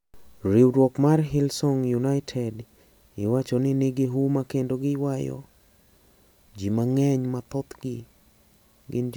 Riwruok mar Hillsong United iwacho ni nigi huma kendo giywayo ji mang`eny ma thothgi gin